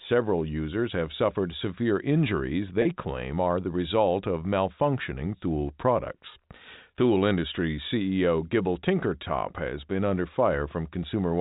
Several users have suffered severe injuries they claim are the result of malfunctioning Thule products. Thule Industries CEO Gibble Tinkertop has been under fire from consumer